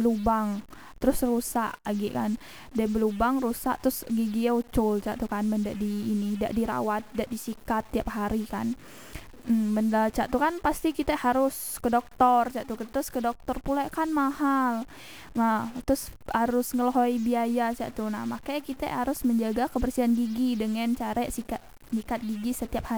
belubang terus rusak agekkan dem belubang rusak terus gigie ucol cak tu kan men dak di ini dak dirawat dak di sikat tiap hari kan men la cak tukan pasti kitek haros ke doktor cek tu teros kedoktor pulek kan mahal nah otos haros ngelehoi biaya na cak tu make kitek harus menjaga kebersihan gigi dengen carek sikat nyikat gigi setiap